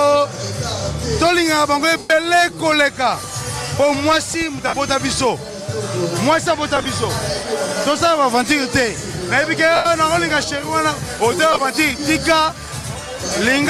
tolingaka bango ebele koleka mpo mwasi moto abota biso mwasi abota biso tosala baventure te nayebi ke oh, nakolinga sheri wana ote baventure tika linga